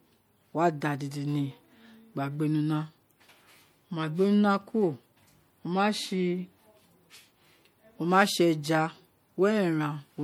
wa da dede nii gbe gbe ni una wo ma gbe ni una kuro, o ma si eja were eran wo